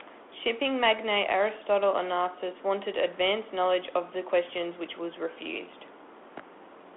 Shipping magnate Aristotle Onassis wanted advance knowledge of the questions which was refused.